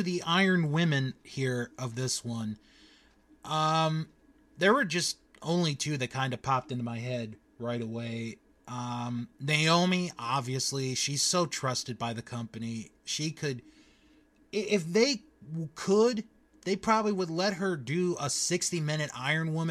the Iron Women here of this one. Um, there were just only two that kind of popped into my head right away. Um, Naomi, obviously, she's so trusted by the company. She could, if they could, they probably would let her do a 60 minute Iron Woman